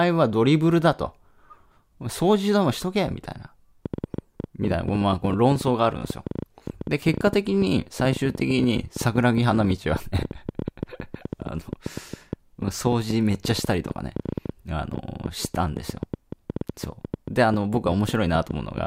はドリブルだと。掃除でもしとけみたいな。みたいな、まあ、この論争があるんですよ。で、結果的に最終的に桜木花道はね あの、掃除めっちゃしたりとかね、あの、したんですよ。そう。で、あの、僕は面白いなと思うのが、